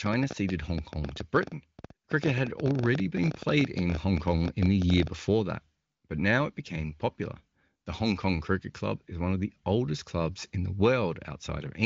China ceded Hong Kong to Britain. Cricket had already been played in Hong Kong in the year before that, but now it became popular. The Hong Kong Cricket Club is one of the oldest clubs in the world outside of